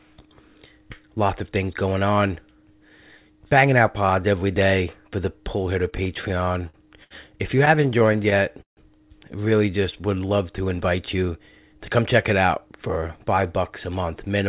Lots of things going on. Banging out pods every day for the Pull Hitter Patreon. If you haven't joined yet, really just would love to invite you to come check it out for five bucks a month